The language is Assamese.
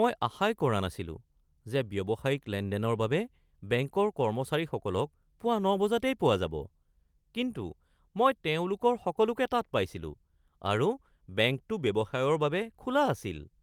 মই আশাই কৰা নাছিলোঁ যে ব্যৱসায়িক লেনদেনৰ বাবে বেংকৰ কৰ্মচাৰীসকলক পুৱা ৯ বজাতেই পোৱা যাব, কিন্তু মই তেওঁলোকৰ সকলোকে তাত পাইছিলোঁ আৰু বেংকটো ব্যৱসায়ৰ বাবে খোলা আছিল